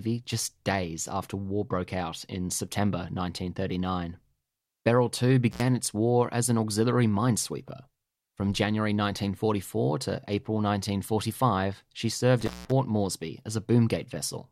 just days after war broke out in September 1939. Beryl II began its war as an auxiliary minesweeper. From January 1944 to April 1945, she served Port Moresby as a boomgate vessel.